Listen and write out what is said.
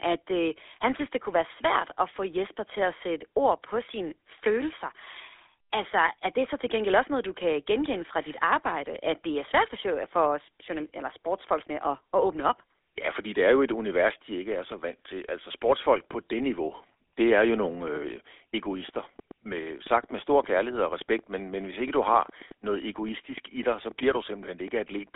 at øh, han synes, det kunne være svært at få Jesper til at sætte ord på sine følelser. Altså, er det så til gengæld også noget, du kan genkende fra dit arbejde, at det er svært for, for journal- eller sportsfolkene at, at åbne op? Ja, fordi det er jo et univers, de ikke er så vant til. Altså sportsfolk på det niveau, det er jo nogle øh, egoister, med, sagt med stor kærlighed og respekt, men, men hvis ikke du har noget egoistisk i dig, så bliver du simpelthen ikke atlet